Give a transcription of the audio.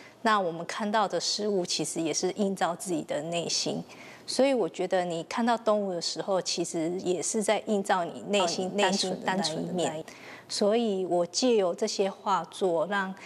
那我们看到的事物，其实也是映照自己的内心。所以我觉得，你看到动物的时候，其实也是在映照你内心单纯的那一面。所以，我借由这些画作，让